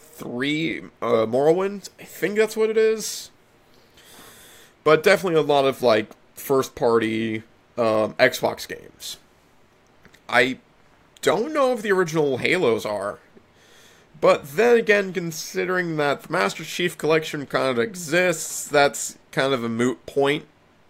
3 uh, Morrowind. I think that's what it is. But definitely a lot of like first party um, Xbox games. I don't know if the original Halos are. But then again, considering that the Master Chief Collection kind of exists, that's kind of a moot point